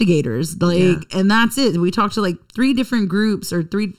investigators like yeah. and that's it we talked to like three different groups or three